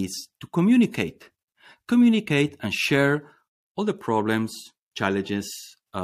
is to communicate, communicate and share all the problems, challenges,